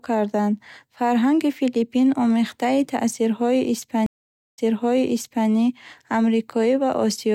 карданд. Фарҳанги Филиппин омехтаи таъсирҳои испанӣ, амрикоӣ ва